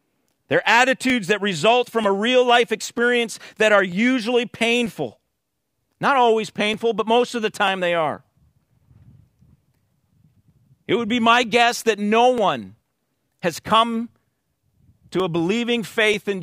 They're attitudes that result from a real life experience that are usually painful. Not always painful, but most of the time they are. It would be my guess that no one has come to a believing faith in